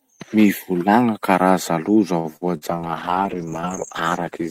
Mivolagna karaza loza voajagnahary maro araky